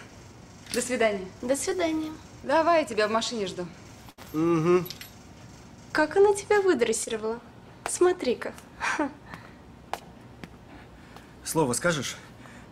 До свидания. До свидания. Давай, я тебя в машине жду. Угу. Как она тебя выдрессировала? Смотри-ка. Слово скажешь?